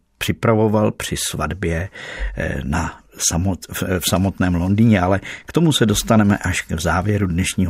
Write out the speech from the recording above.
připravoval při svatbě eh, na samot, v samotném Londýně, ale k tomu se dostaneme až k závěru dnešního